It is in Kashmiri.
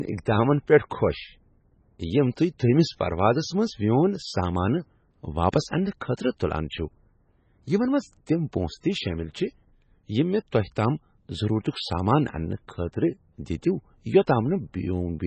اقدامن پیٹھ خۄش یم تہۍ دوٚیمس پروازس منٛز میون سامانہٕ واپس انٛنہٕ خٲطرٕ تلان چھوٕ، یمن منٛز تم پۄنٛسہٕ تہ شٲمل چھ یم مےٚ تۄہہ توٚتام ضروٗرتک سامانہٕ انٛنہٕ خٲطرٕ دتۍوٕ یوٚتام نہٕ میٚون